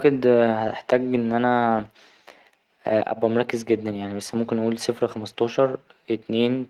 أعتقد هحتاج إن أنا أبقى مركز جدا يعني بس ممكن نقول صفر خمستاشر اتنين